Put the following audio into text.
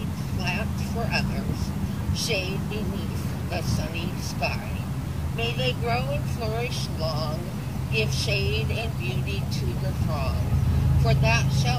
plant for others shade beneath the sunny sky. May they grow and flourish long, give shade and beauty to the throng, for that shall